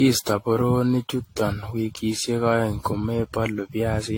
Kiisto boroonichuton wikisiek oeng komebolu biaisinik.